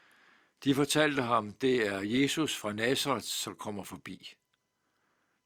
De fortalte ham, det er Jesus fra Nazareth, som kommer forbi.